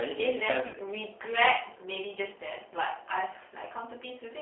if there's regret maybe just that but I've like come to peace with it